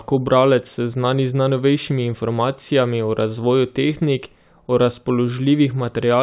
lahko bralec seznani z najnovejšimi informacijami o razvoju tehnik, o razpoložljivih materialih